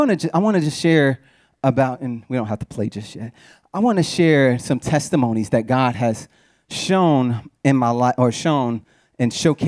gonna ju- I wanna just share about, and we don't have to play just yet. I wanna share some testimonies that God has shown in my life or shown and showcased